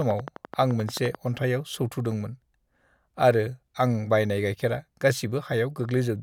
समाव, आं मोनसे अनथायाव सौथुदोंमोन, आरो आं बायनाय गाइखेरा गासिबो हायाव गोग्लैजोबदोंमोन।